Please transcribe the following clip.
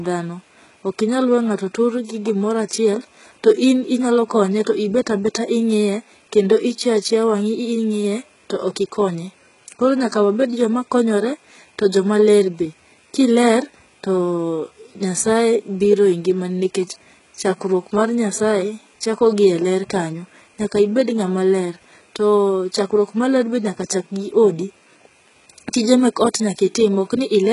dhano. Ok inyal weyo ng'ato tur gi gimoro achiel to in ibet abeta ing'iye kendo ichiyo achiya wang'i ing'iye to ok ikonye. Koro nyaka wabed joma konyore to joma ler be. Ka iler to Nyasaye biro e ngimani nikech chakruok mar Nyasaye chako gi eler kanyo. Nyaka ibed ng'ama ler to chakruok mar ler be nyaka chak gi odi. Tije mag ot nyaka itim, ok ni iler